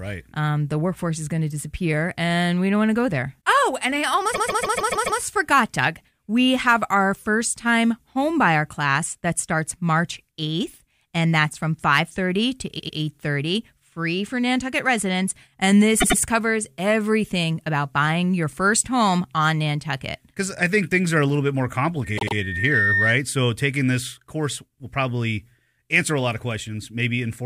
Right. Um, the workforce is going to disappear, and we don't want to go there. Oh, and I almost forgot, Doug. We have our first time homebuyer class that starts March 8th, and that's from 5:30 to 8:30, free for Nantucket residents, and this covers everything about buying your first home on Nantucket. Cuz I think things are a little bit more complicated here, right? So taking this course will probably answer a lot of questions, maybe inform